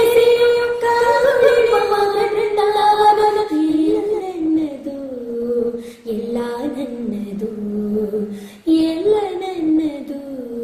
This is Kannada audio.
ಸಿರಿಯು ಕಂಗುಳಿ ಪಾ ಎಲ್ಲ ನನ್ನದು ಎಲ್ಲ ನನ್ನದು